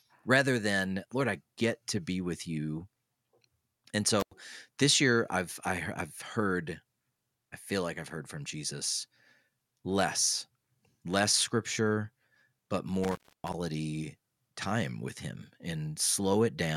rather than Lord, I get to be with you. And so this year, I've I, have i have heard, I feel like I've heard from Jesus less, less scripture, but more quality time with Him, and slow it